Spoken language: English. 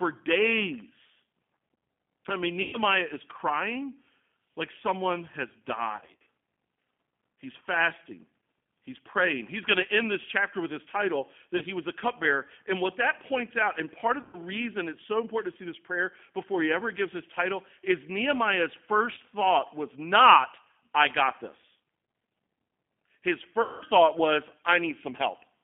for days. I mean, Nehemiah is crying like someone has died. He's fasting. He's praying. He's going to end this chapter with his title that he was a cupbearer. And what that points out, and part of reason it's so important to see this prayer before he ever gives his title, is Nehemiah's first thought was not, I got this his first thought was, I need some help.